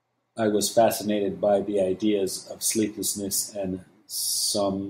I was fascinated by the ideas of sleeplessness and